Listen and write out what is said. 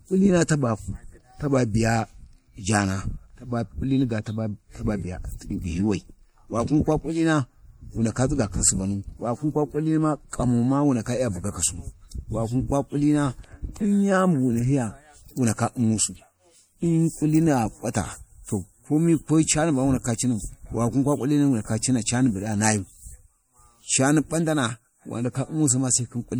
ƙulina tab-taba biya jana taba ƙulini ga taba biya arʒkin ɗi yuuwai, wa kwa khin ƙulina, wu ndaka tsiga khin Subanu, wake, p’a ƙulinima ƙamu ma'wu ndaka lya bugakasu, wa kwa khin ƙulina ɗin yani buwi nahyiya, wu ndaka U’mmusu ɗin kulini a p’ala, to komi ko cani ba wu ndaka cinau, wa kwa khin ƙulini wu ndaka cina canu bu ɗaba nayu, cani mbandana wa ndaka U’mmusi ma Sai khin